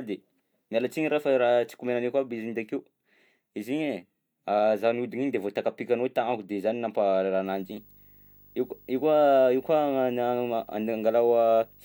miala tsiny ra fa raha tsy komananiako aby izy igny takeo. Izy igny e zaho nihodigna igny de voatakapikanao tagnako de zany no namparara ananjy igny, io ko- io koa io koa angalao a